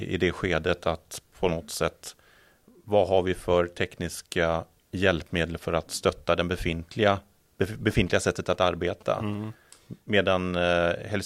i det skedet att på något sätt vad har vi för tekniska hjälpmedel för att stötta den befintliga, befintliga sättet att arbeta. Mm. Medan eh,